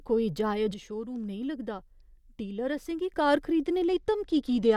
कोई जायज शोरूम नेईं लगदा । डीलर असें गी कार खरीदने लेई धमकी की देआ